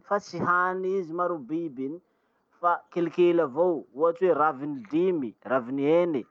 fa tsy hany izy maro biby iny. Fa kelikely avao, ohatsy hoe raviny limy, eny,